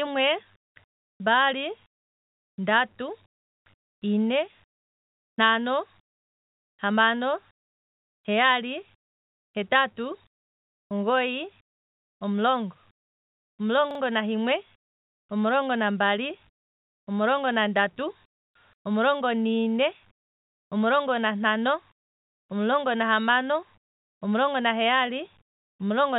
Himwe, mbali, ndatu, ine, ntano, hamano, heyali, hetatu, omugoyi, omulongo, omulongo nahimwe, omulongo nambali, omulongo nandatu. omulongo nane, omulongo nantano. omulongo nahamano, omulongo naheyali, omulongo